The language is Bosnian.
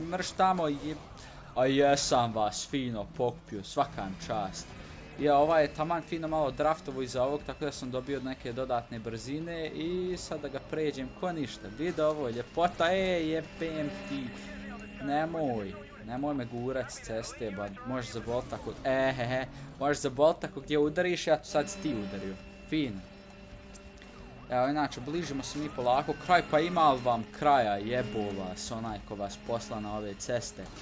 mrš tamo i... A jesam vas fino pokupio, svaka čast. Ja ovaj je taman fino malo draftovo iza ovog, tako da sam dobio neke dodatne brzine i sad da ga pređem, ko ništa, vidi ovo, ljepota, e, je PMT, nemoj, nemoj me gurac ceste, ba, možeš za bolt ako, e, možeš za bolt ako gdje udariš, ja tu sad ti udario, fino, Evo, inače, bližimo se mi polako, kraj pa ima vam kraja jebo vas, onaj ko vas posla na ove ceste.